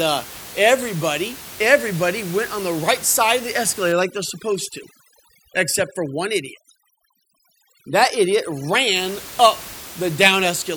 uh, everybody, everybody went on the right side of the escalator like they're supposed to, except for one idiot. That idiot ran up the down escalator